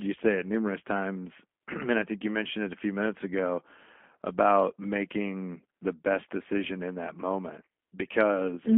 you say it numerous times and I think you mentioned it a few minutes ago about making the best decision in that moment because mm-hmm.